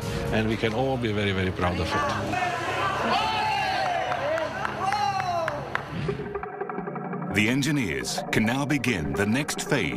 and we can all be very, very proud of it. The engineers can now begin the next phase